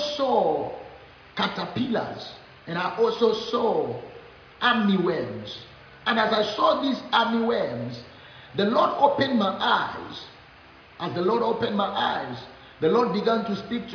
saw caterpillars and I also saw armyworms. And as I saw these armyworms, the Lord opened my eyes. As the Lord opened my eyes, the Lord began to speak to